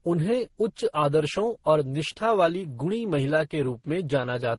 उन्हें उच्च आदर्शों और निष्ठा वाली गुणी महिला के रूप में जाना जाता